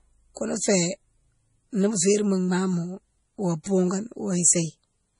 koune fé nimo férine mo mama wo bougone wo sih